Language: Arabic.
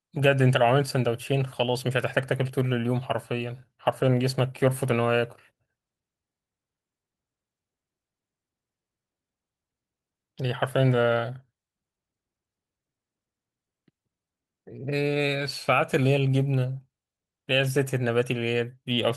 بجد انت لو عملت سندوتشين خلاص مش هتحتاج تاكل طول اليوم حرفيا حرفيا جسمك يرفض ان هو ياكل دي حرفيا إيه، ساعات اللي هي الجبنة اللي هي الزيت النباتي اللي هي دي أو